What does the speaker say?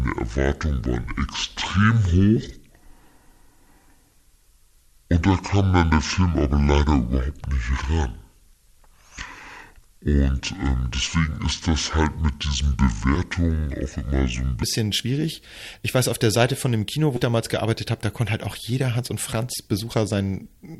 Erwartungen waren extrem hoch. Und da kam dann der Film aber leider überhaupt nicht ran. Und ähm, deswegen ist das halt mit diesen Bewertungen auch immer so ein bisschen schwierig. Ich weiß, auf der Seite von dem Kino, damals gearbeitet habe, da konnte halt auch jeder Hans und Franz Besucher seinen